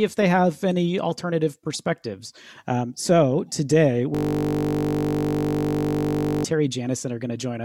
if they have any alternative perspectives. Um, so today we're Terry Janison are going to join